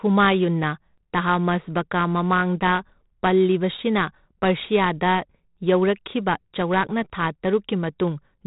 ꯍꯨꯃꯥꯌꯨꯟꯅ ꯇꯍꯃꯥꯁꯕꯀ ꯃꯃꯥꯡꯗ ꯄꯜꯂꯤꯕꯁꯤꯅ ꯄꯥꯔꯁꯤꯌꯥꯗ ꯌꯧꯔꯛꯈꯤꯕ ꯆꯥꯎꯔꯥꯛꯅ ꯊꯥ ꯇꯔꯨꯛꯀꯤ ꯃꯇꯨꯡ